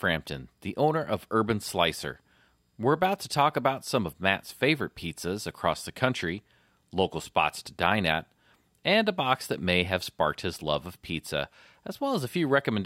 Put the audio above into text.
Frampton, the owner of Urban Slicer. We're about to talk about some of Matt's favorite pizzas across the country, local spots to dine at, and a box that may have sparked his love of pizza, as well as a few recommendations